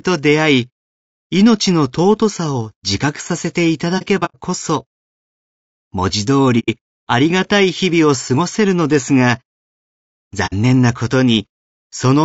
と出会い、命の尊さを自覚させていただけばこそ、文字通りありがたい日々を過ごせるのですが、残念なことに、その